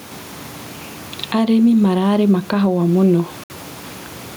Arĩmi mararima kahũa mũno.